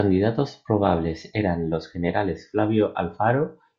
candidatos probables eran los generales Flavio Alfaro